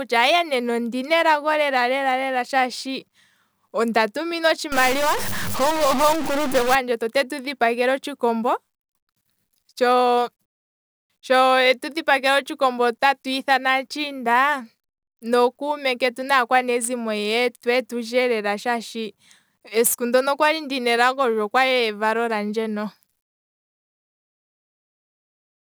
kutya nena ondina elago lela lela, shaashi onda tuminwa otshimaliwa, he omukulupe gwaandjetu otetu dhipagele otshikombo, sho- sho etu dhipagele otshikombo se otatu ithana aatshinda, nookuumeketu, naakwanezimo yeye twee tulye lela shaashi, esiku ndono okwali ndina elago lyo okwali evalo lyandje noho.